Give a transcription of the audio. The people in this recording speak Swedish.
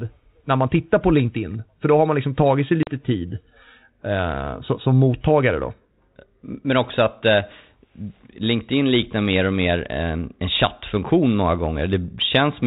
när man tittar på LinkedIn. För då har man liksom tagit sig lite tid eh, så, som mottagare då. Men också att eh, LinkedIn liknar mer och mer en, eh, en chattfunktion många gånger. Det känns